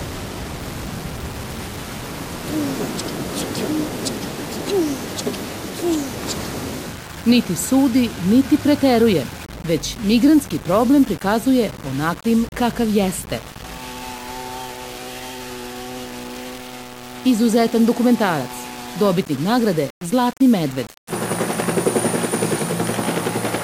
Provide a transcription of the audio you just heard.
Niti sudi, niti preteruje, već migrantski problem prikazuje onakvim kakav jeste. Izuzetan dokumentarac, dobitnik nagrade Zlatni medved.